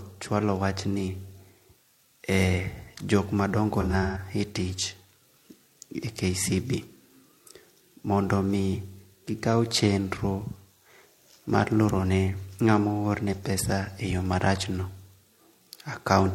chualo wachni ne jok ma dongo'na e tich e KCB mondo mi gikau chendro mar lorone nga'mo ohorne pesa e yo marachno account,